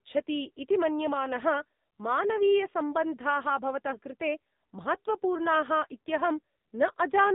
इच्छति इति मन्यमानः, मानवीयसम्बन्धाः भवतः कृते महत्त्वपूर्णाः इत्यहं न अजानाम्।